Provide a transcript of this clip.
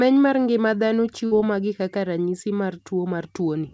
mar ng'ima dhano chiwo magi kaka ranyisi mar tuo mar tuo ni.